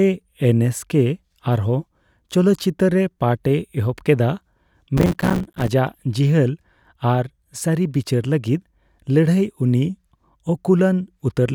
ᱮᱱᱮᱥᱠᱮ ᱟᱨᱦᱚᱸ ᱪᱚᱞᱚᱛᱪᱤᱛᱟᱹᱨ ᱨᱮ ᱯᱟᱴᱷ ᱮ ᱮᱦᱚᱵ ᱠᱮᱫᱼᱟ, ᱢᱮᱱᱠᱷᱟᱱᱸᱟᱡᱟᱜ ᱡᱤᱦᱟᱹᱞ ᱟᱨ ᱥᱟᱨᱤᱵᱤᱪᱟᱹᱨ ᱞᱟᱹᱜᱤᱫ ᱞᱟᱹᱲᱦᱟᱹᱭ ᱩᱱᱤᱭ ᱚᱠᱩᱞᱟᱱ ᱩᱛᱟᱹᱨ